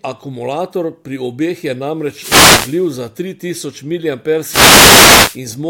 akumulator, pri obeh je namreč zmogljiv za tri tisoč miliamperskih ur in